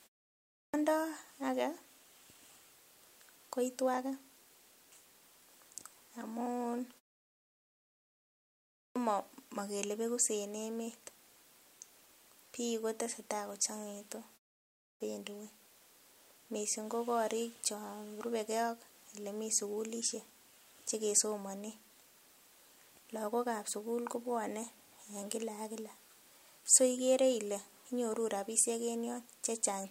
ngomondo ake koitu age amun komokele bekuk iss en emet bik kotesetai kochongoitu omopendii wui missing ko korik chon rubegee ak olemii sukulishek ch.ekesomonen. Lokokab sukul kobwone en kila ak kila so ikere Ile inyoru rabishek en yon en chechang